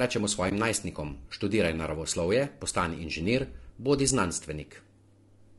rečemo svojim najstnikom: "Študiraj naravoslovje, postani inženir, bodi znanstvenik.